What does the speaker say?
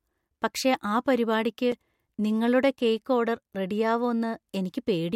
പക്ഷേ ആ പരിപാടിക്ക് നിങ്ങളുടെ കേക്ക് ഓർഡർ റെഡിയാവോന്നു എനിക്ക് പേടിണ്ട്.